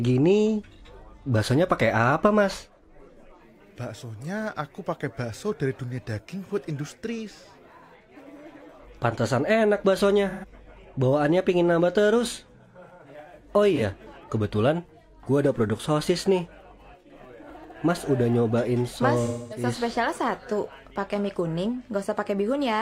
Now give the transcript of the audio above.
gini, baksonya pakai apa mas? Baksonya aku pakai bakso dari dunia daging food industries. Pantasan enak baksonya. Bawaannya pingin nambah terus. Oh iya, kebetulan gue ada produk sosis nih Mas udah nyobain sosis. bakso spesialnya satu. Pakai mie kuning, gak usah pakai bihun ya.